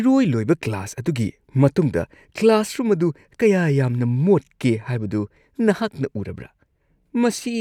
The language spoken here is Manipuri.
ꯏꯔꯣꯏ-ꯂꯣꯏꯕ ꯀ꯭ꯂꯥꯁ ꯑꯗꯨꯒꯤ ꯃꯇꯨꯡꯗ ꯀ꯭ꯂꯥꯁꯔꯨꯝ ꯑꯗꯨ ꯀꯌꯥ ꯌꯥꯝꯅ ꯃꯣꯠꯀꯦ ꯍꯥꯏꯕꯗꯨ ꯅꯍꯥꯛꯅ ꯎꯔꯕ꯭ꯔꯥ? ꯃꯁꯤ